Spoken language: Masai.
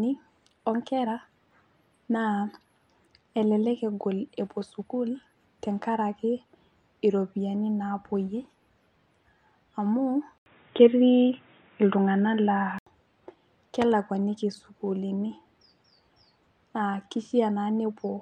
onkera naa elelk egol epuo sukuul tenkaraki iropiyiani naapuoyie amu ketii iltunganak laa kelakwaniki isuukulini naa kishaa naa nepuo